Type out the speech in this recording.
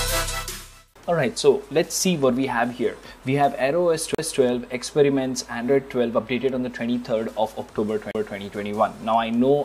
Alright, so let's see what we have here. We have ArrowOS 12 experiments Android 12 updated on the 23rd of October 2021. Now I know